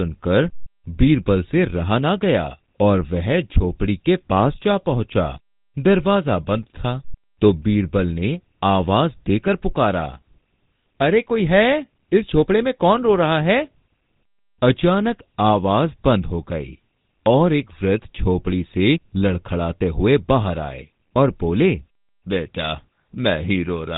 सुनकर बीरबल से रहा ना गया और वह झोपड़ी के पास जा पहुंचा दरवाजा बंद था तो बीरबल ने आवाज देकर पुकारा अरे कोई है इस झोपड़े में कौन रो रहा है अचानक आवाज बंद हो गई और एक वृद्ध झोपड़ी से लड़खड़ाते हुए बाहर आए और बोले बेटा मैं ही रो